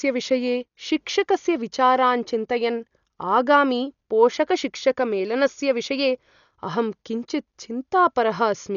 विषये शिक्षकस्य विचारान् चिन्तयन् आगामि पोषकशिक्षकमेलनस्य विषये अहं किञ्चित् चिन्तापरः अस्मि।